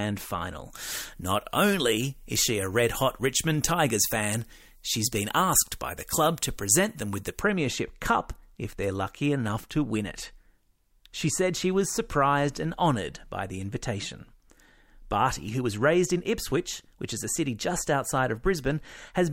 Final. Not only is she a red hot Richmond Tigers fan, she's been asked by the club to present them with the Premiership Cup if they're lucky enough to win it. She said she was surprised and honoured by the invitation. Barty, who was raised in Ipswich, which is a city just outside of Brisbane, has